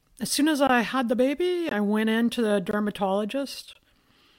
As soon as I had the baby, I went in to the dermatologist